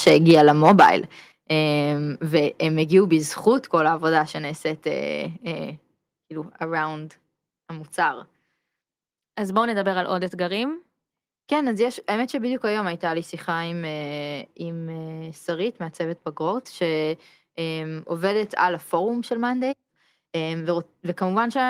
שהגיעה למובייל. אה, והם הגיעו בזכות כל העבודה שנעשית אה, כאילו, around המוצר. אז בואו נדבר על עוד אתגרים. כן, אז יש, האמת שבדיוק היום הייתה לי שיחה עם, אה, עם אה, שרית מהצוות בגרורט, שעובדת אמ, על הפורום של מאנדיי, אמ, וכמובן